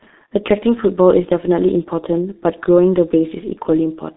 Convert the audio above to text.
attracting footfall is definitely important but growing the base is equally important